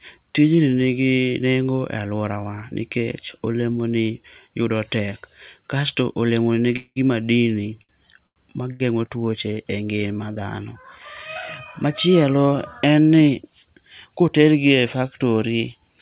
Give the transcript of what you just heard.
tijni ni gi nengo e aluorawa., nikech olemoni yudo tek kasto olemoni ni gi madini mageng'o tuoche e ngima dhano. Machielo en ni koter gi e b factory